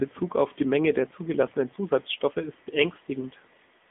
bezug auf die Menge der zugelassenen Zusatzstoffe ist beängstigend.